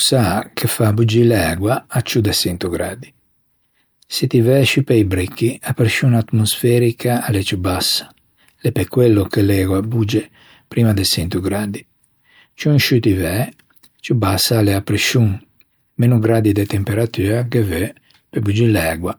sâ ch'o fa boggî l'ægua a ciù de çento graddi. Se ti væ sciù pe-i bricchi, a prescion atmosferica a l'é ciù bassa. L'é pe quello che l'ægua a bogge primma de çento graddi. Ciù in sciù ti væ, ciù bassa a l'é a prescion, meno graddi de temperatua ghe veu be boggî l'ægua.